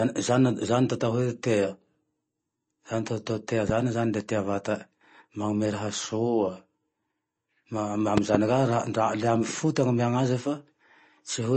Zany, zane ty atao hoe tea, ny antone atao tea zao zane le tea vatae, manome raha soa, amy zanake dra le amy fo ty anome aze fa tsy hoe